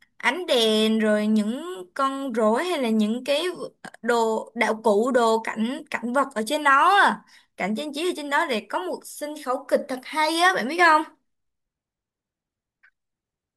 ánh đèn rồi những con rối hay là những cái đồ đạo cụ đồ cảnh cảnh vật ở trên đó á, cảnh trang trí ở trên đó để có một sân khấu kịch thật hay á bạn biết không